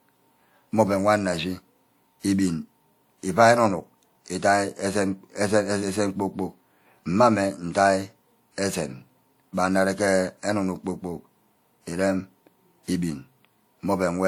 mme oven woh anor ashi, ebin ivai eno-nuck, idai esene, kpor-kpork, mma mme ndiah esene mbe anor areke enug-nug kporkpork, irem ebin mme oven wu